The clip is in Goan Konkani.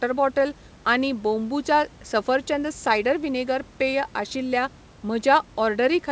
बोटल आनी बोंबुचा सफरचंद सायडर व्हिनेगर पेय आशिल्ल्या म्हज्या ऑर्डरी